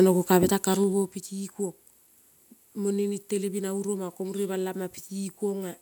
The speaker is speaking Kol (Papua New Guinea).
nano goka be tan karu bopiti kuon mone nin telebi na uromon kuona